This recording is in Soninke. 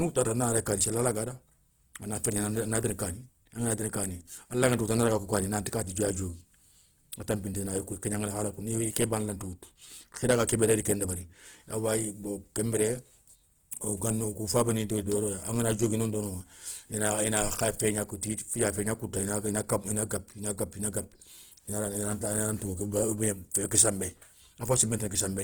woutouwata anda na daga, kani séla la gada. Ana féré gna ana déné kani, angana déni kani, alaganta woutou a na daga ko kani, nanti kati dé a diogui, a tanpinté gnani ay kegnan alhala, i ké bané ranta woutou, khi raga kébéda i da ken débéri. Awayi bon ken biré gani wo kou fabani wada wori angana diogui non donoŋa, ina ina khar féyé gna koutou yit yafé gna koutouta ina kanbou, ina gapi, ina gapi, ina gapi ina rga ina ra ntougo ké, oubine féyé gassambé, a fo senbenté gassambé